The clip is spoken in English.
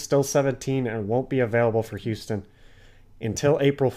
still 17 and won't be available for Houston until April